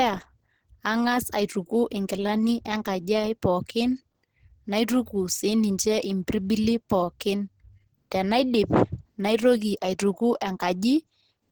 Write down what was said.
ang'as aituku inkilani enkaji aai pookin, naituku si ninye impirbili pookin, tenaidip naitoki aituku enkaji